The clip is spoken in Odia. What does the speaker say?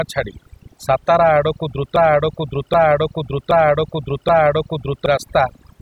ଛାଡ଼ି ସାତାରା ଆଡ଼କୁ ଦ୍ରୁତ ରାସ୍ତା